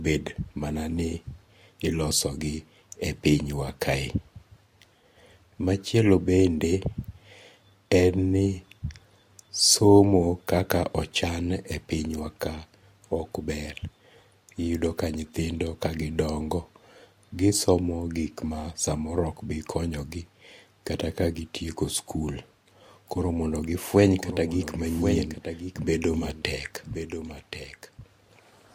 obet mana nie ilosogi e pinywa kaendi. Machielo bende en ni somo kaka ochan e pinywa ka ok ber, iyudo ka nyithindo kagidongo gisomo gik ma samoro ok bi konyogi kata ka gitieko skul koro mondo gifweny gi manyien bedo matek.